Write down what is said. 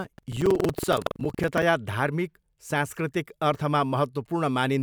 यो उत्सव मुख्यतया धार्मिक, सांस्कृतिक अर्थमा महत्त्वपूर्ण मानिथ्यो।